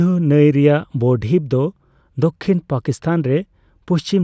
ᱱᱟᱹᱭ ᱨᱮᱭᱟᱜ ᱵᱚᱼᱰᱷᱤᱯ ᱫᱚ ᱫᱚᱠᱠᱷᱤᱱ ᱯᱟᱠᱤᱥᱛᱷᱟᱱ ᱨᱮ ᱯᱩᱪᱷᱤᱢ